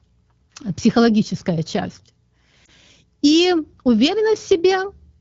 психологическая часть. И уверенность в себе